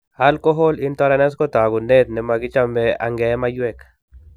Alcohol intolerance ko taakunet ko nemakichame angey mayweek.